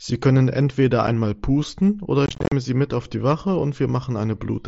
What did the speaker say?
Sie können entweder einmal pusten oder ich nehme Sie mit auf die Wache und wir machen eine